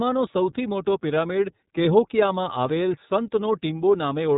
તેમાનો સૌથી મોટો પિરામિડ કૅહોકીયામાં આવેલ સંતનો ટીંબો નામે